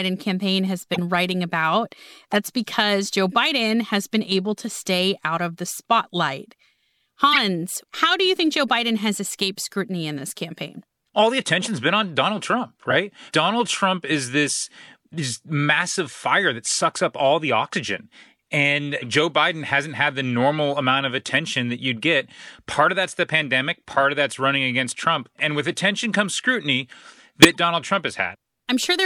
Biden campaign, has been writing about. That's because Joe Biden has been able to stay out of the spotlight. Hans, how do you think Joe Biden has escaped scrutiny in this campaign? All the attention's been on Donald Trump, right? Donald Trump is this this massive fire that sucks up all the oxygen and Joe Biden hasn't had the normal amount of attention that you'd get. Part of that's the pandemic, part of that's running against Trump. And with attention comes scrutiny that Donald Trump has had. I'm sure there